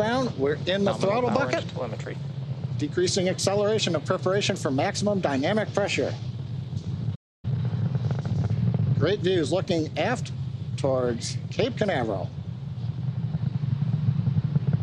down. We're in the throttle bucket. Telemetry. Decreasing acceleration of preparation for maximum dynamic pressure. Great views looking aft towards Cape Canaveral.